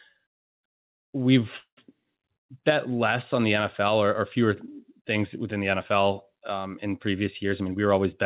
we've bet less on the NFL or, or fewer things within the NFL um, in previous years. I mean, we were always